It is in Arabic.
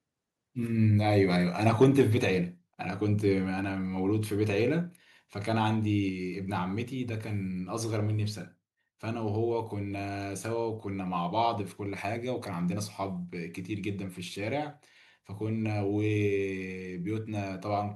امم ايوه ايوه انا كنت في بيت عيله انا كنت انا مولود في بيت عيله فكان عندي ابن عمتي ده كان اصغر مني بسنه فانا وهو كنا سوا وكنا مع بعض في كل حاجه وكان عندنا صحاب كتير جدا في الشارع فكنا وبيوتنا طبعا